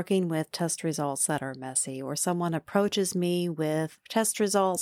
working with test results that are messy, or someone approaches me with test results